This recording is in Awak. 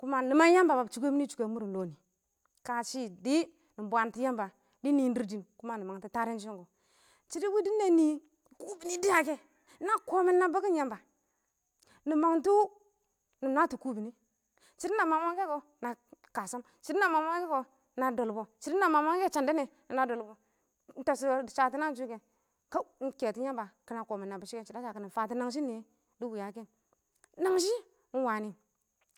kuma nɪman yamba ba shʊkɛ mɪnɪ shʊkɛ a mʊr lɔ nɪ, kashɪ dɪ mɪ bwaantɔ yamba dɪ nɪɪn dɪrr dɪɪn kuma mɪ mangtɔ tadɔn shɪn kɔ. shɪdɔ wɪ dɪ nɛɛn nɪ kubini dɪya kɛ, na kɔ mɪn nabɪn kɪn yamba nɪ mangtɔ nɪ nwatɔ kubini, shɪdɔ na mang mangɛ kɛ kɔ na shɪdɔ na mangɛ kɛ kɔ na dɔlbɔ, shɪdɔ na mang mangɛ kɛ kɔ shandɛ nɛ na dɔlbɔ, ɪng tɛshɔ dɪ sha tɔ naan shʊ kɛ ɪng kɛtɔn yamba kɪna kɔmɪn nabbɪshɪ wɛ ɪng shɪdɔ a sha kɪnɪ fatɔ nangshɪ nɪyɛ dɪ wuya kɛ. nangshɪ ɪng wanɪ,